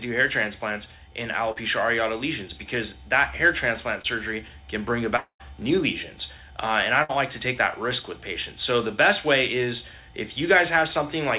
do hair transplants in alopecia areata lesions because that hair transplant surgery can bring about new lesions. Uh, and I don't like to take that risk with patients. So the best way is if you guys have something like